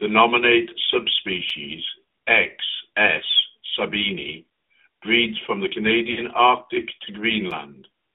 The nominate subspecies, "X. s. sabini", breeds from the Canadian Arctic to Greenland.